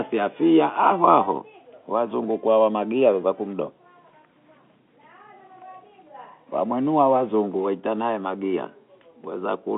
kafia hapohapo wazungu kawamagia wawezakumdogo wamuinua wazungu waitanayemagia